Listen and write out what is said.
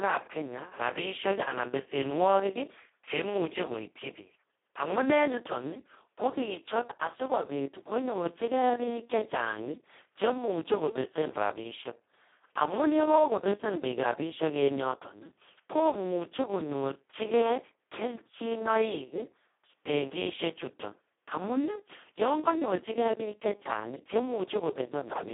Kenya rabiisiek anan besenwogik ii chemuche koityi piik, amune niton ii ko kichop ii asikobit konyorchikei piik che chang ii chemuche kobesen rabiisiek, amun ye kakobesen rabiisiek en yoton ii komuche konyorchikei kelchinoik ii benkisiechuton, amun yon kanyorchikei piik che chang ii chemuche kobesen